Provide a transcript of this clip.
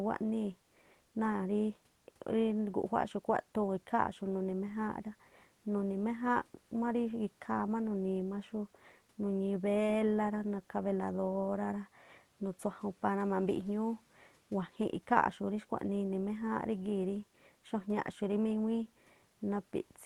naꞌnii̱ náa̱ rí guꞌjuáxu̱ꞌ khuaꞌthuu̱n rí nuní méjáán rá, nuni̱ méjánꞌ má rí ikhaa má nuni̱ má xú bélá rá, nakha beladorá nusuájun para que rí ma̱mbiꞌjñúú wajin ikháa̱nꞌ xu̱ rí xkhua̱nii ini méjáánꞌ rí gii̱ rí xuajñaꞌxu̱ rí míŋuíí napiꞌsii̱